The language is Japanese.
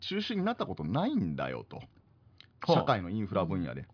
中心になったことないんだよと社会のインフラ分野で。